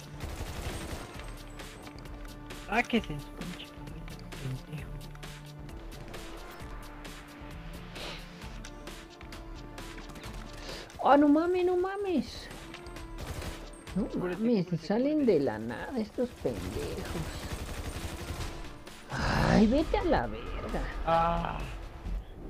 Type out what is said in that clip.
Ah, que se escucha, ¡Ah, oh, no mames, no mames! No mames, salen de la nada estos pendejos. Ay, vete a la verga. Ah,